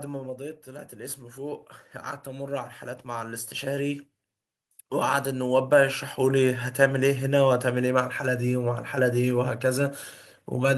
ما مضيت طلعت الاسم فوق قعدت امر على الحالات مع الاستشاري وقعد النواب بقى يشرحوا لي هتعمل ايه هنا وهتعمل ايه مع الحالة دي ومع الحالة دي وهكذا وبعدين